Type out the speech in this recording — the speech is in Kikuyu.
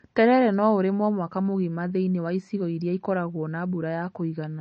Terere no ũrimwo mwaka mũgima thĩiniĩ wa icigo irĩa ikoragwo na mbura ya kũigana.